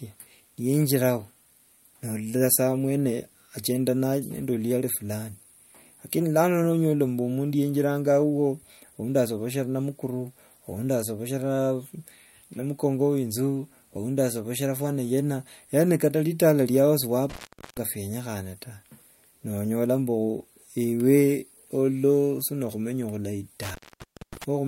yenjirao narola sa omwene achenda nari no oluyari fulani. Lakini nonyola mbu yenjiranga wuwo, oundi ashobokhera amukuru, oundi ashobokhera emukongo we inju, oundi ashobokhera fwana yena, yaani kata ritala ryia siwapanga nga byenyekhana ta! Onyola mbu ewe olwo sinokhumenya bhulai Okhumenya